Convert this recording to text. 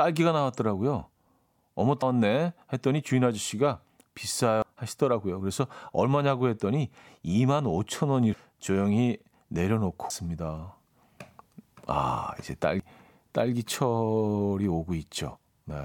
딸기가 나왔더라고요. 어머, 나왔네. 했더니 주인 아저씨가 비싸요. 하시더라고요. 그래서 얼마냐고 했더니 2만 5천 원이래요. 조용히 내려놓고 왔습니다. 아, 이제 딸기, 딸기철이 오고 있죠. 네.